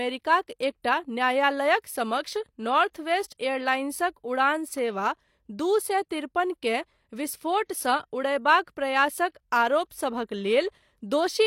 अमेरिकाक एकटा न्यायालयक समक्ष नॉर्थवेस्ट एयरलाइंसक उड़ान सेवा दू सए तिरपनकेँ विस्फोटसँ उड़यबाक प्रयासक आरोपसभक लेल 'दोषी